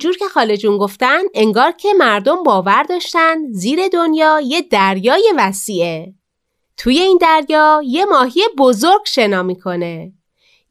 اینجور که خالجون گفتن انگار که مردم باور داشتن زیر دنیا یه دریای وسیعه توی این دریا یه ماهی بزرگ شنا میکنه